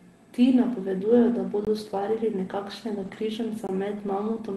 Ti napovedujejo, da bodo ustvarili nekakšnega križanca med mamutom